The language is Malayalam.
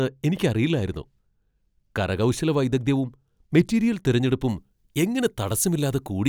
എനിക്കറിയില്ലായിരുന്നു. കരകൗശല വൈദഗ്ധ്യവും മെറ്റീരിയൽ തിരഞ്ഞെടുപ്പും എങ്ങനെ തടസ്സമില്ലാതെ